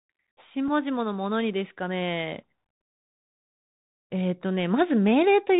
下々のものにですかね。えっとね、まず命令と